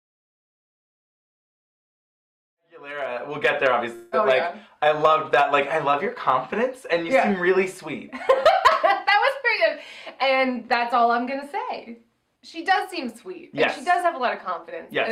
confidence. Yes, and I'm all. I loved Christina Aguilera. We'll get there, obviously, but oh, like, yeah. I loved that. Like, I love your confidence, and you yeah. seem really sweet. that was pretty good and that's all I'm gonna say. She does seem sweet. Yes. And she does have a lot of confidence. Yes.